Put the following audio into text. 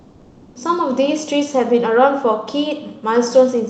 some of these trees have been around for key milestones in